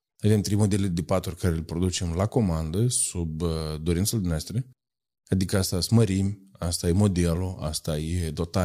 avem trei modele de paturi care le producem la comandă, sub eh, dorințele noastre. Adică asta sunt mărimi, asta e modelul, asta e dotare